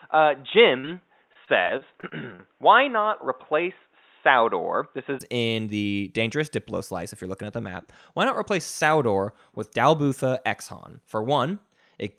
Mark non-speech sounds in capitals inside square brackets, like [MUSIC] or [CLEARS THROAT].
uh, Jim says, [CLEARS THROAT] why not replace Saudor? This is in the Dangerous Diplo slice, if you're looking at the map. Why not replace Saudor with Dalbutha Exxon? For one, it